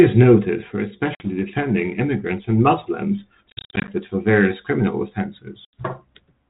is noted for especially defending immigrants and Muslims suspected for various criminal offences.